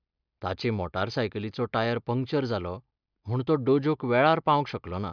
ताचे मोटारसायकलीचो tyre puncture जालो, म्हूण तो डोजोक वेळार पावंक शकलो ना.